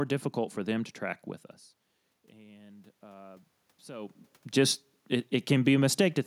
difficult for them to track with us. And uh, so just it, it can be a mistake to